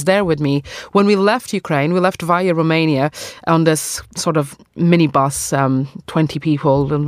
there with me, when we left Ukraine, we left via Romania on this sort of minibus, um, 20 people,